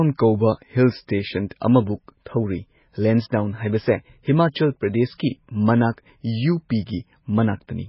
ꯀꯧꯕ hill station ꯑꯃꯕꯨꯛ ꯊꯧꯔꯨꯏ ꯂꯦꯟꯁꯗꯥꯎꯟ ꯍꯥꯏꯕꯁꯦ ꯍꯤꯃꯥꯆꯜ ꯄ꯭ꯔꯗꯦꯁꯀꯤ ꯃꯅꯥꯛ ꯌꯨ ꯄꯤꯒꯤ ꯃꯅꯥꯛꯇꯅꯤ꯫